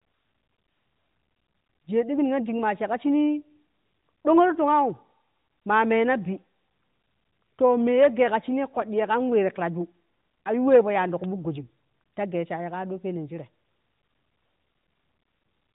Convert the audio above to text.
jiyo dige niyon deen masho ka shenei ɗo ti towo ma mena bi ɗoge me geika a ɗoo we ti kira, a yu we fo ya ni ti ku buk goji ta gei shabi ka aɗon shere,